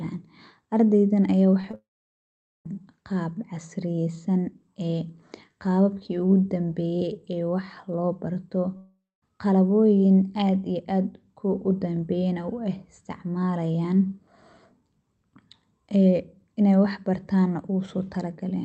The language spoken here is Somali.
helaan. Ardaydan ayaa wax qaab casriyaysan ee qaabakii ugu dambeeyay ee wax loo barto. Qalabooyin aad iyo aad kuwa u dambeeyana u eh waay istacmaalayaan ee inay wax bartaana ugu soo talagaleen.